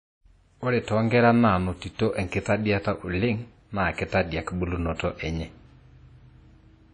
ore tonkera nanotioto enkitadiata oleng na kitadiak bulunoto enye.